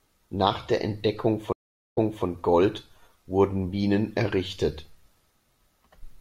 Nach der Entdeckung von Gold wurden Minen errichtet.